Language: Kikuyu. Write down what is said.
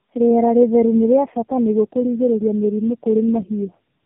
Rĩera rĩtheru nĩ rĩa bata nĩguo kũrigĩrĩria mĩrimũ kũrĩ mahiũ.